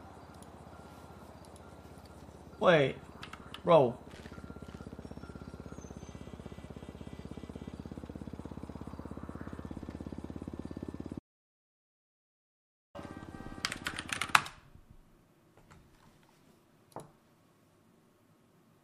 Wait, bro.